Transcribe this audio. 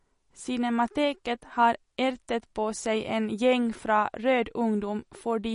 Cinemateket har ertet på seg en gjeng fra "Rød ungdom" fordi